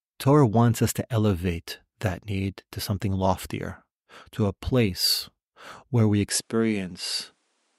Torah wants us to elevate that need to something loftier, to a place where we experience